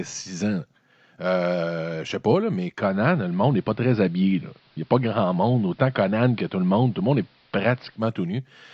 6 ans. Euh, je sais pas, là, mais Conan, le monde n'est pas très habillé. Il n'y a pas grand monde, autant Conan que tout le monde. Tout le monde est pratiquement tout nu,